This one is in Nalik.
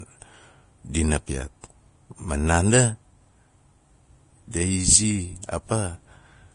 dina piyaat, ma naanda di zi a paa